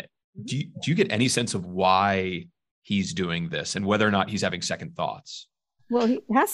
Mm-hmm. Do you, do you get any sense of why he's doing this and whether or not he's having second thoughts? Well, he has